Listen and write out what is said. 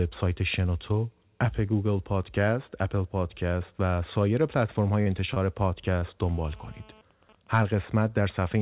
وبسایت شنوتو اپ گوگل پادکست، اپل پادکست و سایر پلتفرم های انتشار پادکست دنبال کنید. هر قسمت در صفحه